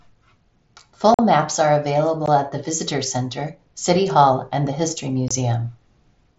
Full maps are available at the visitor center, city hall, and the history museum.